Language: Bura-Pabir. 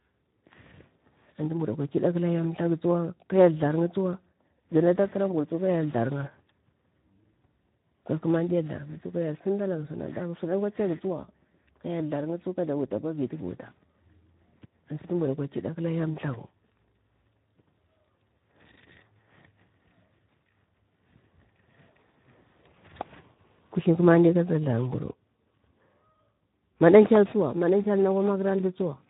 antu bura kwa ɗika akala hyel thak tsuwa, ganata ƙarambuni tsuwa ka hyel thar'ya ƙamde thar'ya ka hyel sintalaga suna ɗaku suna kwa tsiya ga tsuwa ka hyel ‘ya tsuwa kada wuta apa lukutu ga wuta antu mbura kwa ƙida akala hyel thaku, kuthli ƙamande kata tharmburu maɗam kyar tsuwa na kwa makarantu tsuwa